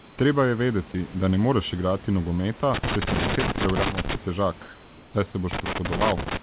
Treba je vedeti, da ne moreš igrati nogometa, če si deset kilogramov pretežak, saj se boš poškodoval.